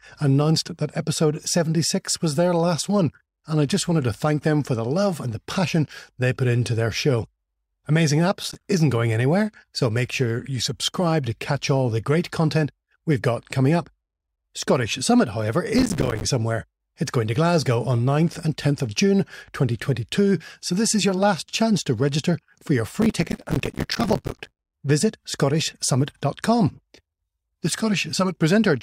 announced that episode 76 was their last one, and I just wanted to thank them for the love and the passion they put into their show. Amazing Apps isn't going anywhere, so make sure you subscribe to catch all the great content we've got coming up. Scottish Summit, however, is going somewhere. It's going to Glasgow on 9th and 10th of June 2022, so this is your last chance to register for your free ticket and get your travel booked visit scottishsummit.com. The Scottish Summit presenter